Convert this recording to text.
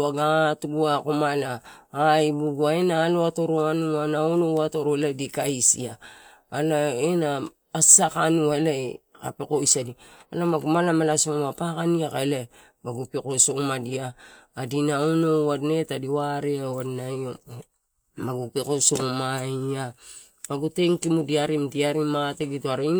akomala aibiguai, ena aio atoro anua, na atoro di kaisia. Ana ena asaka anua kae peko sagu elae magu malamala soma, paka niaka elae magu peko somadia, adina onou, adina onou tadi wareau naio magu pekosomai, magu tenkimudia arimi di ari mate gito. Are inau